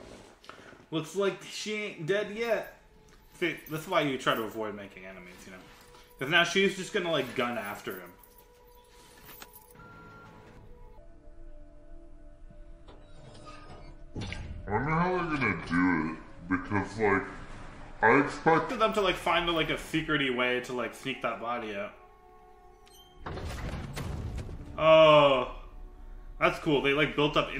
Looks like she ain't dead yet. See, that's why you try to avoid making enemies, you know. Because now she's just gonna like gun after him. I wonder how they're gonna do it because like I expected them to like find like a secrety way to like sneak that body out. Oh. That's cool. They like built up